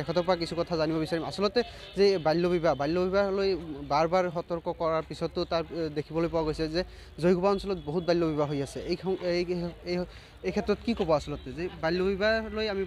তেখেতৰ পৰা কিছু কথা জানিব বিচাৰিম আচলতে যে বাল্য বিবাহ বাল্য বিবাহলৈ বাৰ বাৰ সতৰ্ক কৰাৰ পিছতো তাৰ দেখিবলৈ পোৱা গৈছে যে জয়গোপা অঞ্চলত বহুত বাল্য বিবাহ হৈ আছে এই এই ক্ষেত্ৰত কি ক'ব আচলতে যে বাল্য বিবাহলৈ আমি